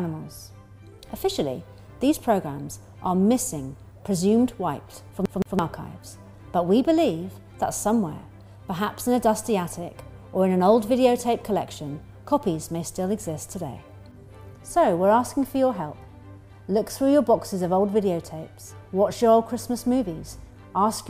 Animals. Officially, these programmes are missing, presumed wiped, from archives, but we believe that somewhere, perhaps in a dusty attic or in an old videotape collection, copies may still exist today. So we're asking for your help Look through your boxes of old videotapes, watch your old Christmas movies, ask